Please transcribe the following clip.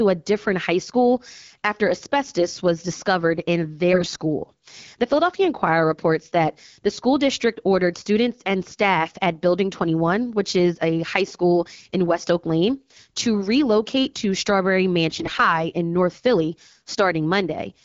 a different high school after asbestos was discovered in their school. The Philadelphia Inquirer reports that the school district ordered students and staff at Building 21, which is a high school in West Oak Lane, to relocate to Strawberry Mansion High in North Philly starting Monday.